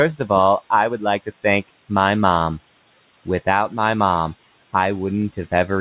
first of all, I would like to thank my mom. Without my mom, I wouldn't have ever